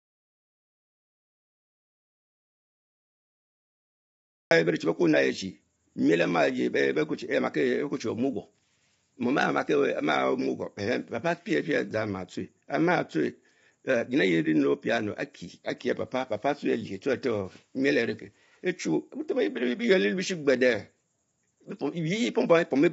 bebas, bere bekumaren mel bekuurcine Emiguh, ama omuguh, papa ap adya uha ha true, ans the nyieu chh le opia akice akich papa, papatsuch atich arefor mel arieke betem bir yere letom gbedee achu fie porn pom ara epomy